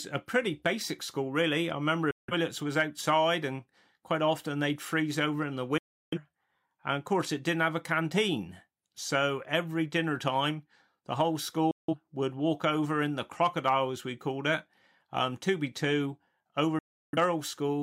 a pretty basic school, really. I remember toilets was outside, and quite often they'd freeze over in the winter. And of course, it didn't have a canteen, so every dinner time, the whole school would walk over in the crocodile, as we called it, um, two by two, over girls' school